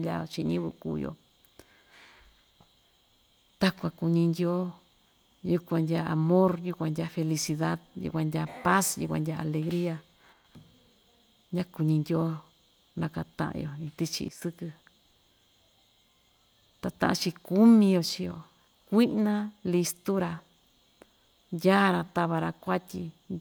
chiꞌin ñiyɨvɨ kuu‑yo takuan kuñi ndyoo yukuan ndyaa amor yukuan ndyaa felicidad yukuan ndyaa paz yukuan ndyaa alegria ñakuñi ndyoo na‑kataꞌa‑yo ta taꞌan‑chi kumi‑yo chii‑yo, kuiꞌna listura ndyaa‑ra tava‑ra kuatyi